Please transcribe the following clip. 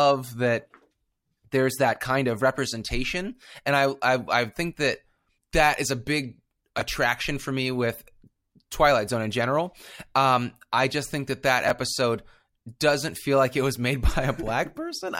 love that there's that kind of representation. And I, I, I think that that is a big attraction for me with Twilight Zone in general. Um, I just think that that episode doesn't feel like it was made by a black person.